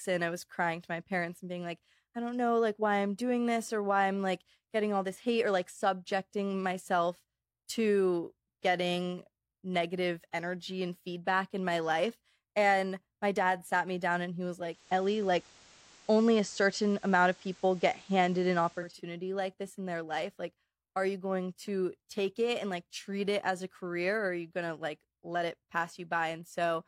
in i was crying to my parents and being like i don't know like why i'm doing this or why i'm like getting all this hate or like subjecting myself to getting negative energy and feedback in my life. And my dad sat me down and he was like, Ellie, like, only a certain amount of people get handed an opportunity like this in their life. Like, are you going to take it and like treat it as a career or are you going to like let it pass you by? And so